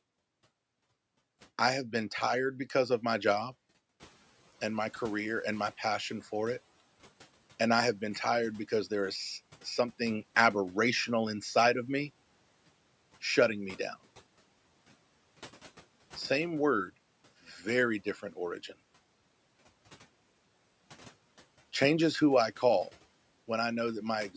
I have been tired because of my job and my career and my passion for it. And I have been tired because there is something aberrational inside of me shutting me down. Same word, very different origin. Changes who I call when I know that my